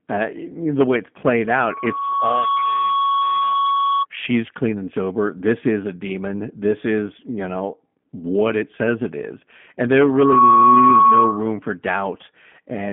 uh, the way it's played out it's all played straight up she's clean and sober this is a demon this is you know what it says it is. And there really leaves no room for doubt and